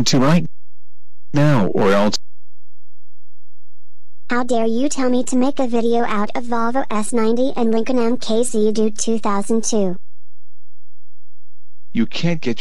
right now or else. How dare you tell me to make a video out of Volvo S90 and Lincoln MKZ Dude 2002. You can't get